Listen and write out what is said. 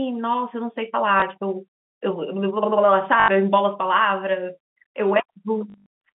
nossa, eu não sei falar, tipo, eu, eu, eu- sabe, eu embolo as palavras, eu erro.